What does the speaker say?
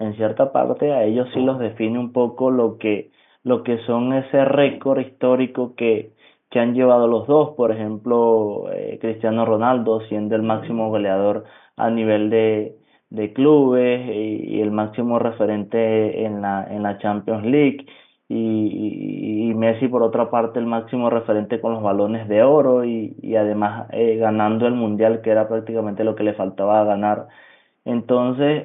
en cierta parte a ellos sí los define un poco lo que, lo que son ese récord histórico que, que han llevado los dos. Por ejemplo, eh, Cristiano Ronaldo siendo el máximo goleador a nivel de, de clubes y, y el máximo referente en la, en la Champions League y, y- y Messi por otra parte el máximo referente con los balones de oro y, y además eh, ganando el Mundial que era prácticamente lo que le faltaba ganar. Entonces,